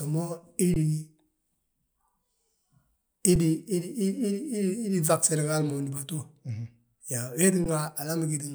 mo, hi hi di ŧag Senegal ma undúba tu, weetínga alami gí